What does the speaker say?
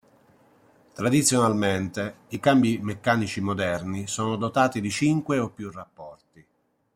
Tradizionalmente i cambi meccanici moderni sono dotati di cinque o più rapporti.